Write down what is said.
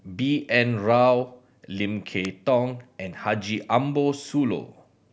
B N Rao Lim Kay Tong and Haji Ambo Sooloh